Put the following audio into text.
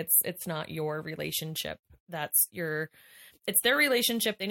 it's it's not your relationship. That's your it's their relationship. They